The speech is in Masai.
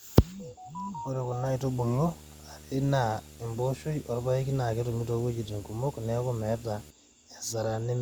Ore kuna aitubulu are aa empooshoi orpaeki naa ketumi too wuejiti kumok neeku meeta asara